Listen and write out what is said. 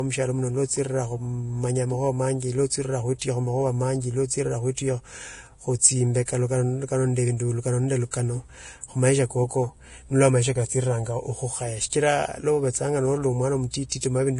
mshere nochirira khumakhuwa manji nochirira khutilila muchimbeka katanende lukano khumasha koko ndio maisha kachiriranga ukhukhaya sichila nobechanga nobe mwana mutiti mala bindhu